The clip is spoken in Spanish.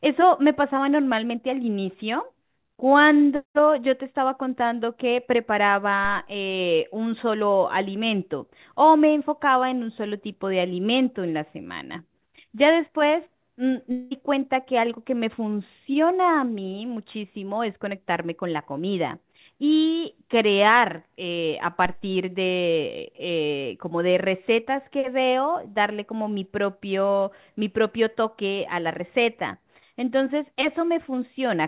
Eso me pasaba normalmente al inicio, cuando yo te estaba contando que preparaba eh, un solo alimento o me enfocaba en un solo tipo de alimento en la semana. Ya después mm, di cuenta que algo que me funciona a mí muchísimo es conectarme con la comida y crear eh, a partir de eh, como de recetas que veo, darle como mi propio mi propio toque a la receta. Entonces, eso me funciona,